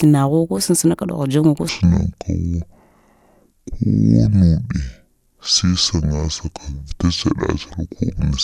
slanagh sansinaka ɗoh dzuŋ ko sənankawo ko nuɗe sai nagsaka vita tsada tsal kobo-na